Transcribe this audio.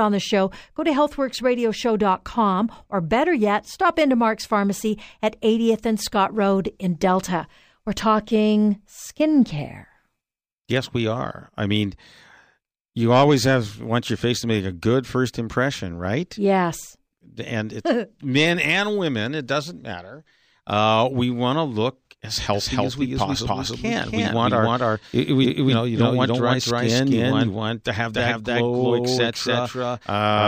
on the show, go to healthworksradioshow.com or better yet, stop into Mark's Pharmacy at 80th and Scott Road in Delta. We're talking skincare. Yes, we are. I mean, you always have want your face to make a good first impression, right? Yes. And men and women, it doesn't matter. Uh, we want to look as healthy as we possibly can. We want our, we you know, you don't want dry skin. You want to have that glow, etc. Uh,